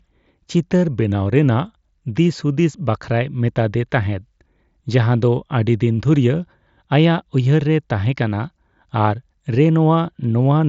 ᱪᱤᱛᱟᱹᱨ ᱵᱮᱱᱟᱣ ᱨᱮᱱᱟᱜ ᱫᱤᱥᱼᱦᱩᱫᱤᱥ ᱵᱟᱠᱷᱨᱟᱭ ᱢᱮᱛᱟᱫᱮ ᱛᱟᱸᱦᱮᱫ, ᱡᱟᱸᱦᱟ ᱫᱚ ᱟᱹᱰᱤ ᱫᱤᱱ ᱫᱷᱩᱨᱤᱭᱟᱹ ᱟᱭᱟᱜ ᱩᱭᱦᱟᱹᱨ ᱨᱮ ᱛᱟᱸᱦᱮ ᱠᱟᱱᱟ ᱟᱨ ᱨᱮᱱᱳᱣᱟ ᱱᱚᱣᱟ